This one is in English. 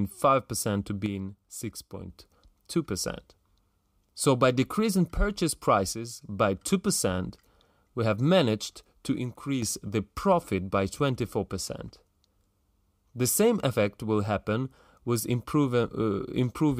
5% to being 6.2%. So by decreasing purchase prices by 2%, we have managed to increase the profit by 24%. The same effect will happen with improving, uh, improving